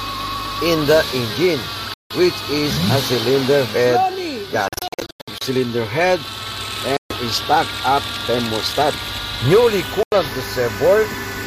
in the engine, which is a cylinder head gasket, warp cylinder head, and a stacked-up thermostat. Newly coolant reservoir